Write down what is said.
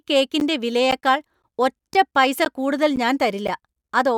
കേക്കിന്‍റെ വിലയേക്കാള്‍ ഒറ്റ പൈസ കൂടുതൽ ഞാൻ തരില്ല ! അത്